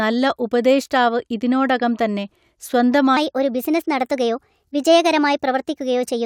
നല്ല ഉപദേഷ്ടാവ് ഇതിനോടകം തന്നെ സ്വന്തമായി ഒരു ബിസിനസ്സ് നടത്തുകയോ വിജയകരമായി പ്രവർത്തിക്കുകയോ ചെയ്യുന്ന